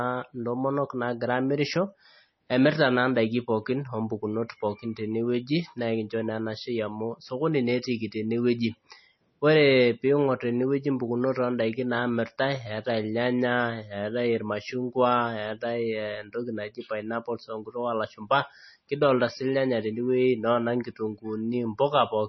intomonok nagira amirisho emirrta naa indaiki pookin ompukonot pookin tenewueji nekincho naa enashei amu sokoni naa etiiki tenewueji ore ping'orr tenewueji impukunot ondaiki namirtae eetae ilnyanya eetae irmashungwa eetae entoki naji pineapples tenkutuk olashumpa kidolta sii ilnyanya tenewueji nona inkitunguuni impuka